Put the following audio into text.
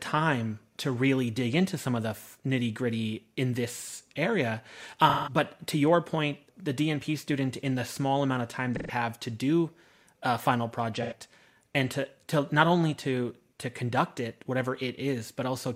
time to really dig into some of the f- nitty gritty in this area. Um, but to your point, the DNP student, in the small amount of time they have to do a final project, and to to not only to to conduct it whatever it is but also